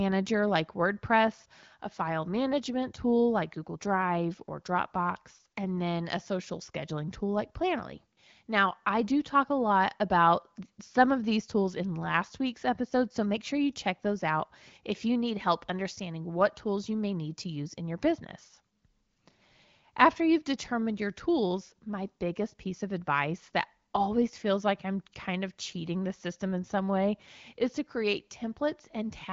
manager like WordPress, a file management tool like Google Drive or Dropbox, and then a social scheduling tool like Planoly. Now, I do talk a lot about some of these tools in last week's episode, so make sure you check those out if you need help understanding what tools you may need to use in your business. After you've determined your tools, my biggest piece of advice that always feels like I'm kind of cheating the system in some way is to create templates and